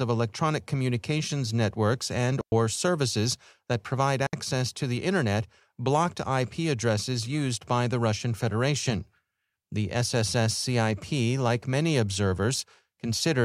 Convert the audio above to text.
of electronic communications networks and or services that provide access to the internet blocked IP addresses used by the Russian Federation. The SSS-CIP, like many observers, considers